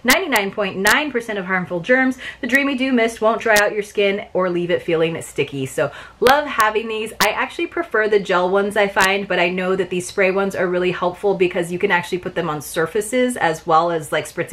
99.9% percent 09 of harmful germs. The Dreamy Dew Mist won't dry out your skin or leave it feeling sticky. So love having these. I actually prefer the gel ones I find, but I know that these spray ones are really helpful because you can actually put them on surfaces as well as like spritzing